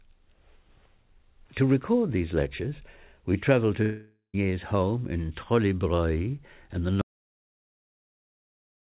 To record these lectures, we travelled to Vanier's home in Trosly in the north